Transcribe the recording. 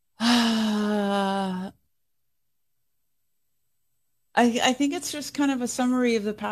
I I think it's just kind of a summary of the past